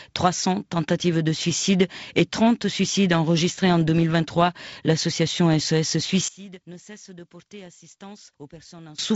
300 tentatives de suicide et 30 suicides enregistrés en 2023, l'association SES e Suicide ne cesse de porter assistance aux personnes en